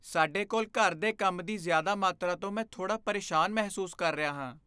ਸਾਡੇ ਕੋਲ ਘਰ ਦੇ ਕੰਮ ਦੀ ਜ਼ਿਆਦਾ ਮਾਤਰਾ ਤੋਂ ਮੈਂ ਥੋੜ੍ਹਾ ਪਰੇਸ਼ਾਨ ਮਹਿਸੂਸ ਕਰ ਰਿਹਾ ਹਾਂ।